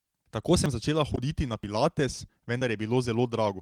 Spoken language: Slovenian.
Tako sem začela hoditi na pilates, vendar je bilo zelo drago.